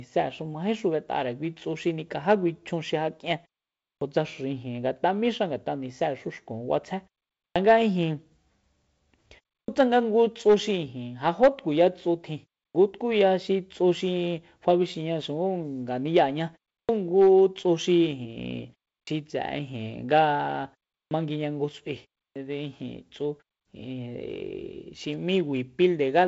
nise majéxu b'et'are kui tsu xi nikajá kui chjun xi ja k'ien kutsa xi ijin ngat'a mixa ngat'a nisexu xkun b'atsjé tanga ijin ku tsanga ngu tsu xi ijin ja jo tkuya tsu tjin ngu tkuya xi tsu xi fabixiyaxujú ngani'yaña ngu tsu xi ijin xi tse'e ijin nga manguiña ngu s'ui tsu ijin xi m'í huipil de gala